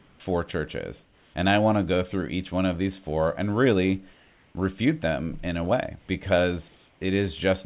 for churches. And I want to go through each one of these four and really refute them in a way because it is just